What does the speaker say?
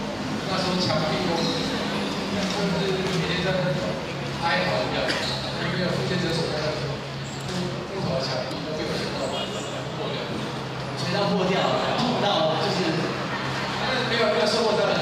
那时候墙壁工甚至每天在那哀嚎一样，因为负重者那上说，不同的墙壁都被我全部破掉，全部要破掉，碰到就是没有没有收获到，